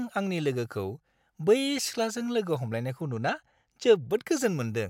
आंनि लोगोखौ बै सिख्लाजों लोगो हमलायनायखौ नुना जोबोद गोजोन मोन्दों।